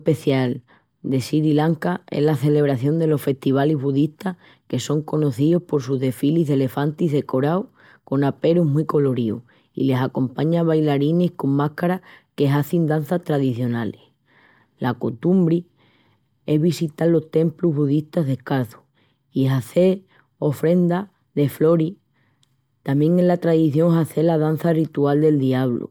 especial de Sri Lanka es la celebración delos festivalis budistas que son conocidos por su desfiles de elefantes decorados con aperos muy coloridos y les acompañan bailarines con máscaras que hacen danzas tradicionales, la costumbre es visitar los templos budistas descalzos y hacer ofrendas de flores, también es la tradición hacer la danza ritual del diablo